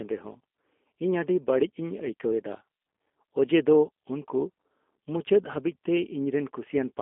ᱞᱮᱱ ᱨᱮᱦᱚᱸ ᱤᱧ ᱟᱹᱰᱤ ᱵᱟᱹᱲᱤᱡᱽᱤᱧ ᱟᱹᱭᱠᱟᱹᱣ ᱮᱫᱟ ᱚᱡᱮ ᱫᱚ ᱩᱝᱠᱩ ᱫᱚ ᱢᱩᱪᱟᱹᱫ ᱫᱷᱟᱹᱵᱤᱡᱛᱮ ᱤᱧᱨᱮᱱ ᱠᱩᱥᱤᱭᱟᱱ